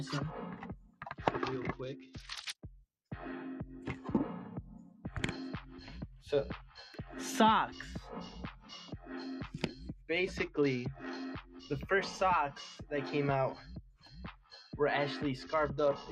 lesson real quick. So, socks. Basically, the first socks that came out were actually carved up